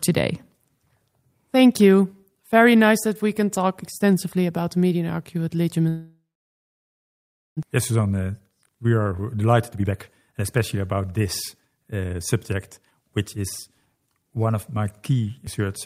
today. Thank you very nice that we can talk extensively about the median arcuate ligament Yes, Suzanne, uh, we are delighted to be back, and especially about this uh, subject, which is one of my key success